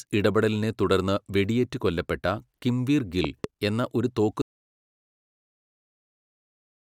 ഇടപെടലിനെത്തുടർന്ന് വെടിയേറ്റ് കൊല്ലപ്പെട്ട കിംവീർ ഗിൽ, എന്ന ഒരു തോക്കുധാരി